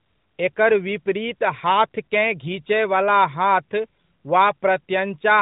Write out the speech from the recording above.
एकर विपरीत हाथकेँ घीचयवला हाथ वा प्रत्यञ्चा